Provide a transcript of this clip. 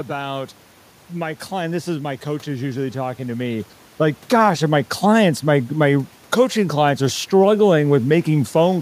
about my client. This is my coaches usually talking to me like gosh are my clients my my coaching clients are struggling with making phone